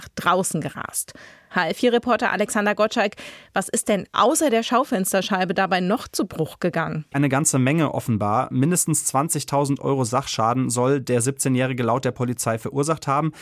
draußen gerast hf 4 reporter Alexander Gottschalk, was ist denn außer der Schaufensterscheibe dabei noch zu Bruch gegangen? Eine ganze Menge offenbar. Mindestens 20.000 Euro Sachschaden soll der 17-Jährige laut der Polizei verursacht haben.